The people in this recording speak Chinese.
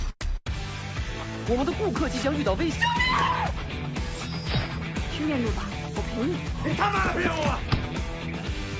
我们的顾客即将遇到危险，去面路吧，我陪你。你他的骗我！